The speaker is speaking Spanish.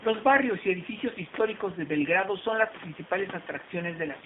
Los barrios y edificios históricos de Belgrado son las principales atracciones de la